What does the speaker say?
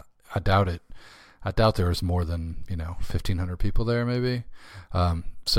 I doubt it I doubt there was more than you know 1,500 people there, maybe. Um, so